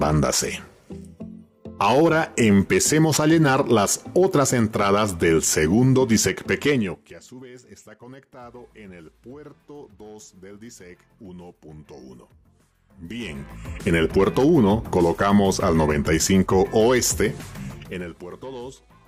banda C. Ahora empecemos a llenar las otras entradas del segundo DISEC pequeño, que a su vez está conectado en el puerto 2 del DISEC 1.1. Bien, en el puerto 1 colocamos al 95 oeste, en el puerto 2